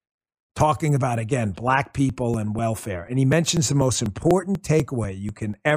talking about again black people and welfare. And he mentions the most important takeaway you can